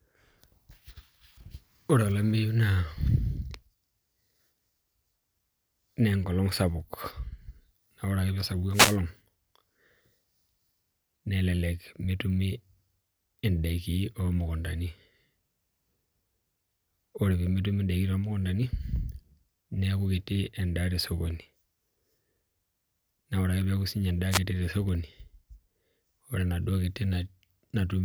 Ore olameyu naa , enkolong sapuk naa oree ake pee esapuku enkolong nelelek meetumi indaiki oo mukutani , ore pemeetumi indaiki too mukuntani neeku kiti endaa to sokoni , naa ore ake peeku sinye kitii enda tosokoni ore enaduo kitii natumi